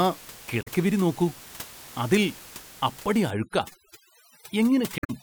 കിടക്കവിരി നോക്കൂ, അതില്‍ അപ്പടി അഴുക്കാ, എങ്ങനെ